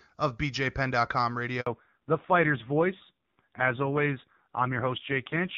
of BJPenn.com Radio, the fighter's voice. As always, I'm your host, Jay Kinch.